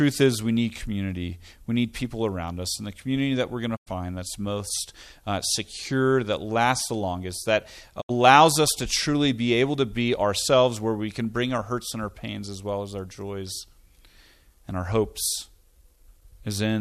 truth is, we need community. We need people around us. And the community that we're going to find that's most uh, secure, that lasts the longest, that allows us to truly be able to be ourselves, where we can bring our hurts and our pains as well as our joys and our hopes is in